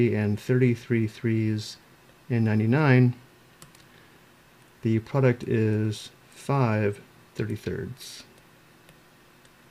and 33 3s in 99. The product is 5 33rds,